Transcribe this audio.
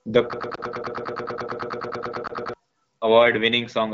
The multi-award winning